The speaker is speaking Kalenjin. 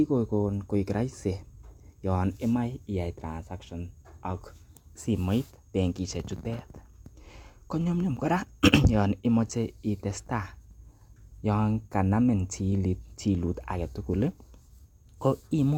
kigokon koik roisi yon imoe iyai transactions ak benkishek chutet konyumnyum kora yon imoche itestai yon kanmin chilut age tugul koimuche